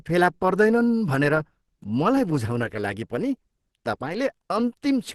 फेला पर्दैनन् भनेर मलाई बुझाउनका लागि पनि तपाईँले अन्तिम